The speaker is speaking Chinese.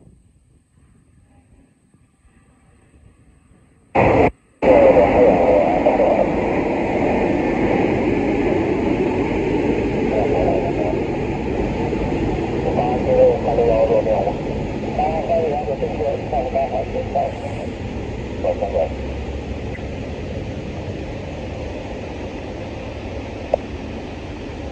幺两五，三